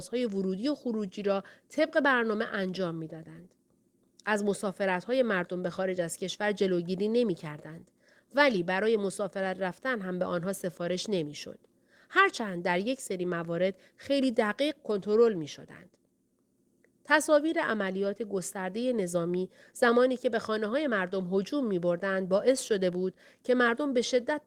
ورودی و خروجی را طبق برنامه انجام دادند. از های مردم به خارج از کشور جلوگیری نمی کردند. ولی برای مسافرت رفتن هم به آنها سفارش نمی شد. هرچند در یک سری موارد خیلی دقیق کنترل می شدند. تصاویر عملیات گسترده نظامی زمانی که به خانه های مردم هجوم می بردند باعث شده بود که مردم به شدت